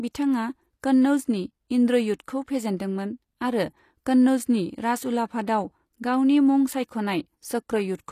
बिथाङा कन्नौजनि इन्द्रयुधखौ फेजेनदोंमोन आरो कन्नौजनि राजउलाफादाव गावनि मुं सायख'नाय चक्रयुधखौ